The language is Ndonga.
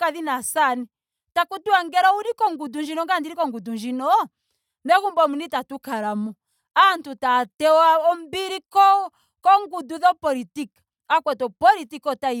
naasamane. taku tiwa ngele ouli kongundu ndjino ngaye ondili kongundu ndjino megumbo muno itatu kalamo. Aantu taya teywa ombili ko- kongundu dhopolitika. Ashike opolitika otayi